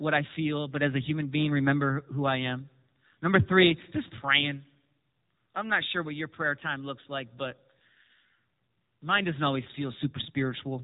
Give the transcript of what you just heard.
I feel, but as a human being, remember who I am. Number three, just praying. I'm not sure what your prayer time looks like, but mine doesn't always feel super spiritual.